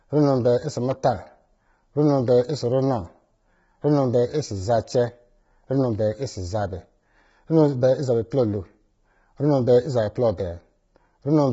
runo abɛɛ ɔsɔ̄ muta, runo abɛɛ ɔsɔ̄ runɔ, runo abɛɛ ɔsɔ̄ zacɛ, runo abɛɛ ɔsɔ̄ zabɛ, runo abɛɛ ɔsɔ̄ zabɛ plɔ lon, runo abɛɛ ɔsɔ̄ zabɛ plɔ abɛɛ, runo